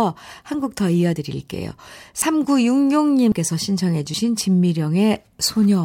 한 곡 더 이어드릴게요. 3966님께서 신청해 주신 진미령의 소녀와